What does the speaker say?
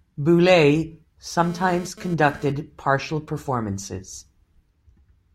Boulez sometimes conducted partial performances.